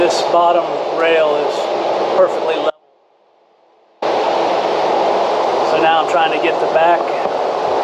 this bottom rail is perfectly level. So now I'm trying to get the back,